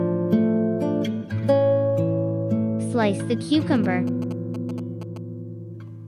slice the cucumber.